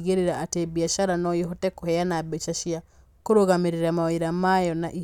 gũtigĩrĩra atĩ biacara no ĩhote kũheana mbeca cia kũrũgamĩrĩra mawĩra mayo na